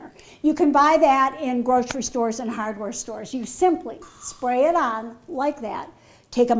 You can buy that in grocery stores and hardware stores. You simply spray it on like that, take a